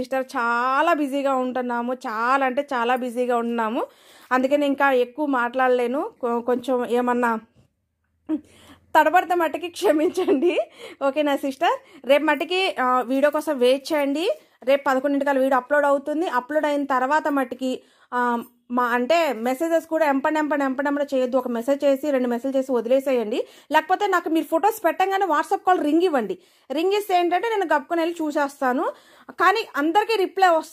sister చాలా బిజీగా ఉంటున్నాము చాలా అంటే చాలా బిజీగా ఉన్నాము అందుకని ఇంకా ఎక్కువ మాట్లాడలేను కొంచెం ఏమన్నా తడబడితే మట్టికి క్షమించండి ఓకేనా సిస్టర్ రేపు మట్టుకి వీడియో కోసం వెయిట్ చేయండి రేపు పదకొండింటికల్ వీడియో అప్లోడ్ అవుతుంది అప్లోడ్ అయిన తర్వాత మట్టికి మా అంటే మెసేజెస్ కూడా ఎంపడెంపడ ఎంపడ చేయొద్దు ఒక మెసేజ్ చేసి రెండు మెసేజ్ చేసి వదిలేసేయండి లేకపోతే నాకు మీరు ఫొటోస్ పెట్టంగానే వాట్సాప్ కాల్ రింగ్ ఇవ్వండి రింగ్ ఇస్తే ఏంటంటే నేను గప్పుకొని వెళ్ళి చూసేస్తాను కానీ అందరికీ రిప్లై